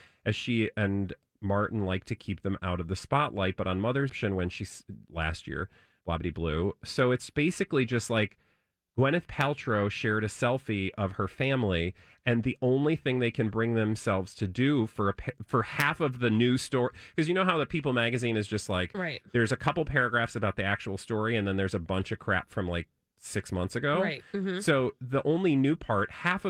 as she and Martin liked to keep them out of the spotlight, but on Mother's exception when she, last year, blobbity blue. So it's basically just like Gwyneth Paltrow shared a selfie of her family, and the only thing they can bring themselves to do for a, for half of the news story, because you know how the People magazine is just like, right. There's a couple paragraphs about the actual story, and then there's a bunch of crap from like six months ago. Right. Mm-hmm. So the only new part, half